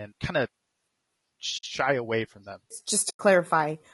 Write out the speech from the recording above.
kind of shy away from them. Just clarify,